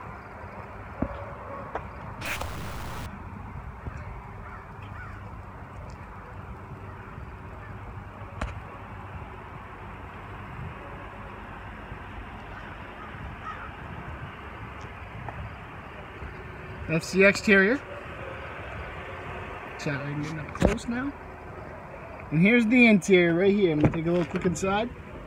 That's the exterior. So i getting up close now. And here's the interior right here. I'm gonna take a little quick inside.